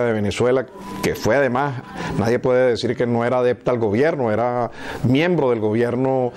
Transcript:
de Venezuela, que fue además, nadie puede decir que no era adepta al gobierno, era miembro del gobierno